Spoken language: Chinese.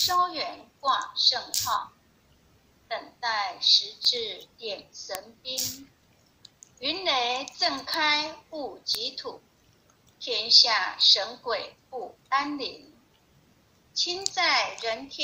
收远。挂圣号，等待时至点神兵，云雷震开雾吉土，天下神鬼不安宁。亲在人